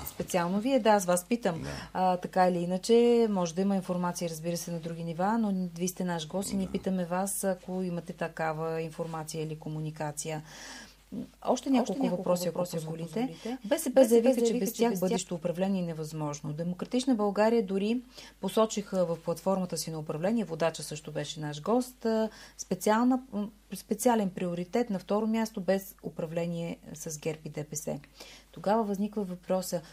Специално вие, да, аз вас питам. Да. А, така или иначе, може да има информация, разбира се, на други нива, но вие сте наш гост и да. ни питаме вас, ако имате такава информация или комуникация. Още няколко въпроси, ако позволите. БСП заявиха, че без тях бъдещо управление е невъзможно. Демократична България дори посочиха в платформата си на управление, водача също беше наш гост, специална, специален приоритет на второ място без управление с ГЕРБ и ДПС. Тогава възниква въпроса,